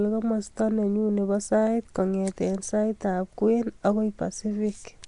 komosta nenyu nebo sait kongete saitab kwen agoi basifiki